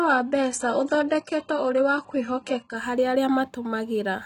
wa mbeca ũthondeketwo ũrĩ wa kwĩhokeka harĩ arĩa matũmagĩra.